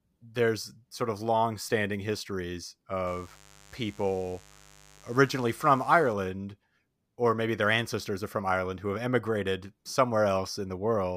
there's sort of long standing histories of people originally from Ireland, or maybe their ancestors are from Ireland, who have emigrated somewhere else in the world,